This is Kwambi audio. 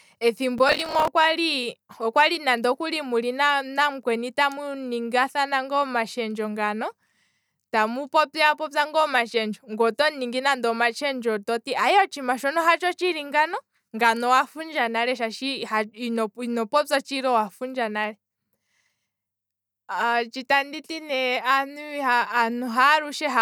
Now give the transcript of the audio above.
thimbo limwe okwali ike muli namukweni tamu iningi omatshendjo tamu opo pyaapopya nga omatshendjo, ngweye otomu ningi omatshendjo ngaano kutya aye otshiima shono hatsho tshili ngano, ngano owa fundja nale shaashi ino- ino popya otshili owa fundja nale, shi tandi ti ne kutya aantu haalushe